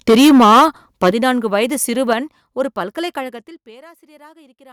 தெரியுமா, பதினான்கு வயதுச் சிறுவன், ஒரு பல்கலைக் கழகத்தில் பேராசிரியராக